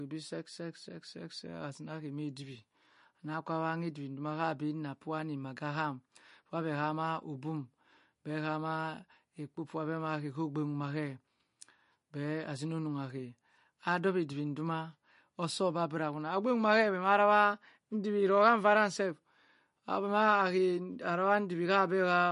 bi sek isek sek azima hay ah ediwi anah kah wangha ediwi nah ahi maggi ahm bah beh hama obum beh hama akpu ab emah yah kah obum duma hey beh azinong ahey adowey diwi dumah oso o'abira wunah ogbe duma hey beh mah rowah eroha vana self rah beh ma hay hawadini hah beh ha